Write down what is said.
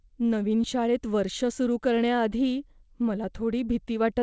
नवीन शाळेत वर्ष सुरु करण्याआधी मला थोडी भीती वाटत